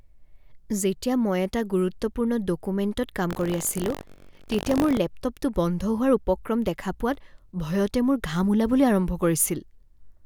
যেতিয়া মই এটা গুৰুত্বপূৰ্ণ ডকুমেন্টত কাম কৰি আছিলোঁ তেতিয়া মোৰ লেপটপটো বন্ধ হোৱাৰ উপক্ৰম দেখা পোৱাত ভয়তে মোৰ ঘাম ওলাবলৈ আৰম্ভ কৰিছিল।